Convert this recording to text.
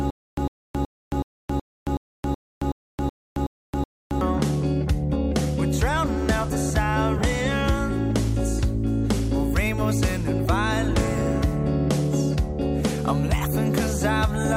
I'm laughing.